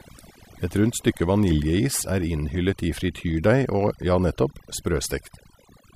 Et rundt stykke vaniljeis er innhyllet i frityrdeig og, ja nettopp, sprøstekt.